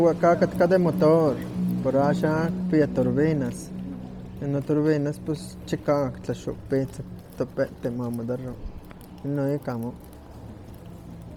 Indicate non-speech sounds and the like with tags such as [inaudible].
kakatka de motor, [noise] pero axan kipia torbinas, inon torbiunas chikawak tlaxohpitza ktopehti mamodaro, ino ihki amo.